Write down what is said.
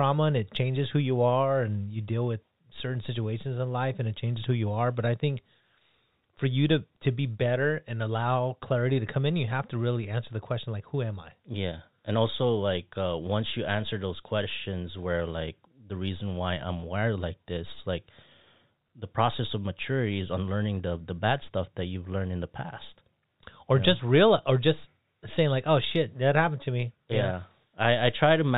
trauma and it changes who you are and you deal with certain situations in life and it changes who you are but i think for you to to be better and allow clarity to come in you have to really answer the question like who am i yeah and also like uh, once you answer those questions where like the reason why i'm wired like this like the process of maturity is unlearning the the bad stuff that you've learned in the past or just real or just saying like oh shit that happened to me yeah. yeah I, I try to